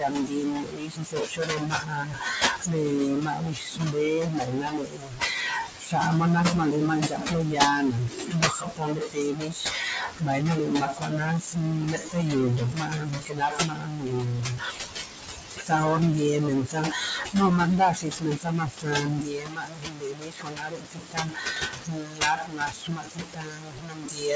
mbin' le bix'. nzeb cho re ma' re ma' bix nde mbay na ee xamod nak ma' le ma' nchap lo ya'na ndoja po nkete bix', mbay na le mbak jwa'na ze benta yo ndob ma' nke nap ma' yo'na, za or ndyen men za numa' nda xis men za mas za ndye ma' le bix' jwa'na benta zita lad nax ma'zita na ndyed